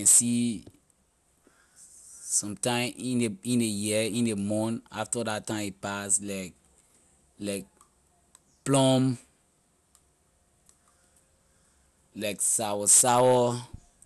see sometime in ley in ley year in ley month after la time a pass like like plum like sour sour